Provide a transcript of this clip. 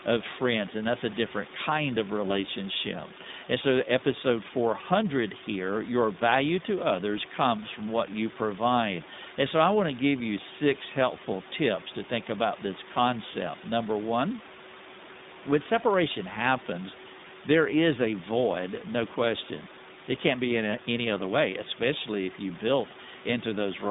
of friends, and that's a different kind of relationship. And so, episode 400 here your value to others comes from what you provide. And so, I want to give you six helpful tips to think about this concept. Number one, when separation happens, there is a void, no question. It can't be in a, any other way, especially if you built into those